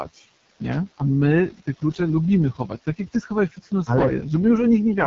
nie? A my te klucze lubimy chować, tak jak ty schowałeś przed chwilą ale, swoje, żeby już o nich nie gadał.